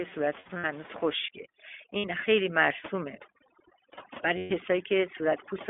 صورتتون هنوز خشکه این خیلی مرسومه برای کسایی که صورت پوست